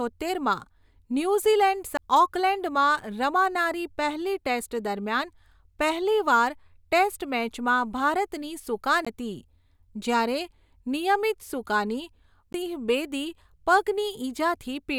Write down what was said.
છોત્તેરમાં New Zealand ઑકલેન્ડમાં રમાનારી પહેલી test દરમિયાન પહેલીવાર ટેસ્ટ મૅચમાં ભારતની સુકાની હતી, જ્યારે નિયમિત સુકાની સિંહ બેદી પગની ઇજાથી